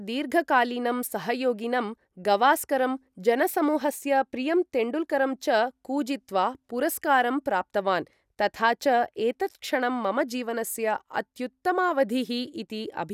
दीर्घकालीनं सहयोगिनं गवास्करं, जनसमूहस्य प्रियं तेण्डुलकरं च कूजित्वा पुरस्कारं प्राप्तवान् तथा च एतत् क्षणं मम जीवनस्य अत्युत्तमावधिः इति